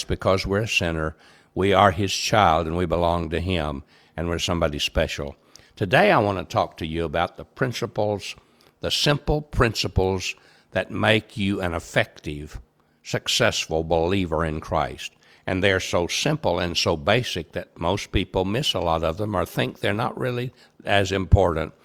because we're a sinner, we are His child and we belong to Him and we're somebody special. Today, I want to talk to you about the principles the simple principles that make you an effective, successful believer in Christ. And they're so simple and so basic that most people miss a lot of them or think they're not really as important